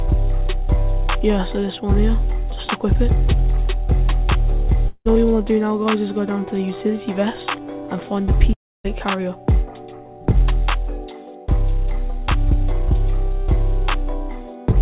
yeah, so this one here, just equip it. all you want to do now guys is go down to the utility vest and find the peach carrier.